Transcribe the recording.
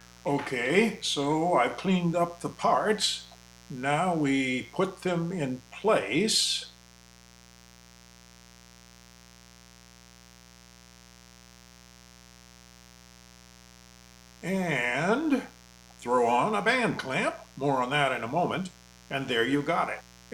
Okay, so I've cleaned up the parts. Now we put them in place. and throw on a band clamp, more on that in a moment, and there you got it.